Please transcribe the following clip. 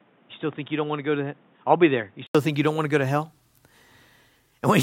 You still think you don't want to go to hell? I'll be there. You still think you don't want to go to hell? And when he